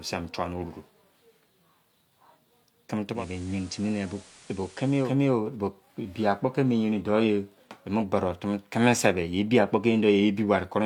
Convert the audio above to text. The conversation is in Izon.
yọbẹ tua n'oro do kimi-tubọu ani bẹ yerin timi ne e bo kimi yo. Ebi akpo ki mo yerin dọụ yi emo be dọ kimiise bẹ ye bi akpo ki yerin dọụ yi. ye bi wari kọrẹ